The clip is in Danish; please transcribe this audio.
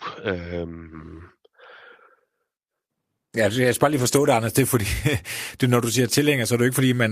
Øhm, Ja, jeg skal bare lige forstå det, Anders. Det er fordi, det, når du siger tilhænger, så er det ikke, fordi man